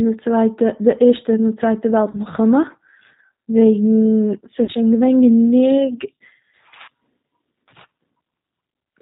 די צווייטע- די ערשטע און די צווייטע וועלט מלחמה וועגן ס'איז שוין געווען גענוג